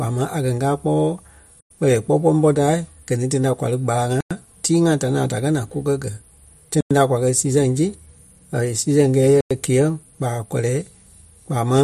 kpaa máŋ a kɛ̀ ŋ́gaa kpɔ́ kpɛlɛɛ kpɔ́ kpɔɔi ḿɓɔ taai gɛ ni tãi ta kwa lí gbálaŋ-ŋa tii ta ni ŋai da kaa naa kukɛ gɛ̀. Tãi ta kwa kɛ sii sɛŋ si sii sɛŋ kɛɛ yɛ kiyɛŋ kpaa kɔlɛɛ kpaa máŋ